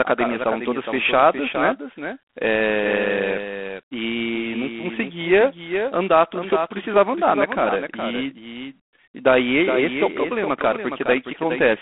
a ca- as academias estavam todas fechadas, né? É, e não conseguia andar tudo que eu precisava andar, né, cara? E, e daí esse que é o problema, cara, porque daí o que que